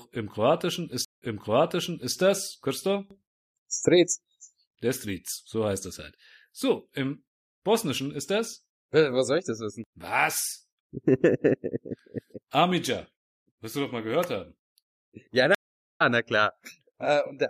im Kroatischen. Ist das, Christo? Streets. Der Streets, so heißt das halt. So, im Bosnischen ist das? Was soll ich das wissen? Was? Amidja. Wirst du doch mal gehört haben. Ja, na na klar. Äh, und der